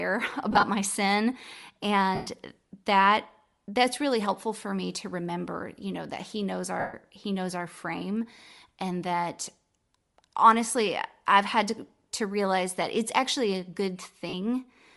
about my sin. And that that's really helpful for me to remember, you know, that he knows our he knows our frame and that honestly I've had to to realize that it's actually a good thing